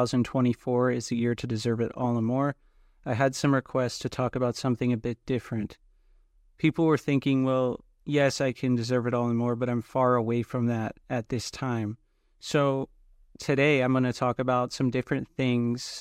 2024 is the year to deserve it all and more, I had some requests to talk about something a bit different. People were thinking, well, yes, I can deserve it all and more, but I'm far away from that at this time. So today, I'm going to talk about some different things